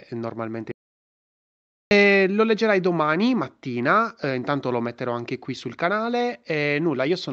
normalmente E lo leggerai domani mattina, eh, intanto lo metterò anche qui sul canale. E nulla, io sono